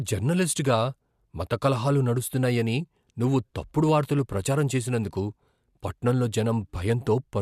జర్నలిస్ట్గా మతకలహాలు నడుస్తున్నాయని నువ్వు తప్పుడు వార్తలు ప్రచారం చేసినందుకు, పట్నంలో జనం భయంతో